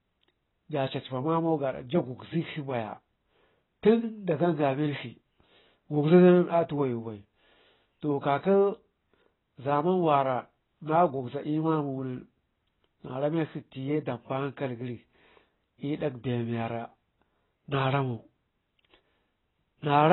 ja cacba ma mau ja gugzigshi baya, tun da gangamenkshi gugze den atuwayu bai to kakə zaman wana na gugza l'mamunen na ramekshi tiye dan pi hankal gəri l'dak be mityara naramau naramo